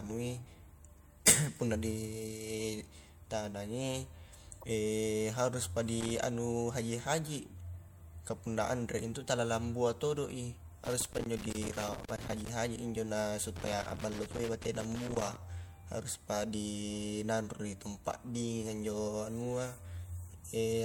punna di tanangi haruspa di anu haji-haji, kah punna anre itu tala lambua todo i, haruspa injo dirawat haji-haji injo na supaya a ballo toi batena mbuah, haruspa di nanro ri tempat dinginga injo anua